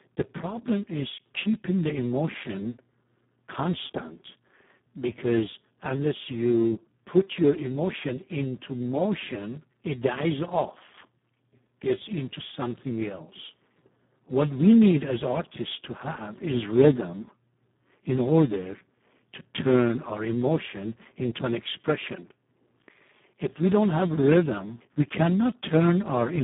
the problem is keeping the emotion constant because unless you put your emotion into motion, it dies off, gets into something else. What we need as artists to have is rhythm in order to turn our emotion into an expression. If we don't have rhythm, we cannot turn our